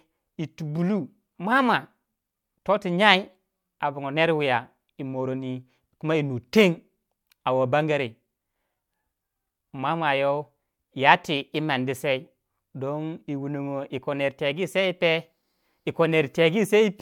tu mwa mwa to tu nyai a bongo ner wuya yi moroni ba yi nu teng mwa mwa you ya ti yi mandi sai don yi wunan go yi ko ner teyi sei wu pey, yi ko ner teyi sei wu